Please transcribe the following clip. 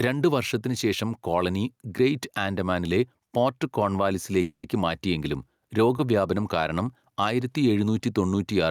രണ്ട് വർഷത്തിന് ശേഷം കോളനി ഗ്രേറ്റ് ആൻഡമാനിലെ പോർട്ട് കോൺവാലിസിലേക്ക് മാറ്റിയെങ്കിലും, രോഗവ്യാപനം കാരണം ആയിരത്തി എഴുനൂറ്റി തൊണ്ണൂറ്റിയാറിൽ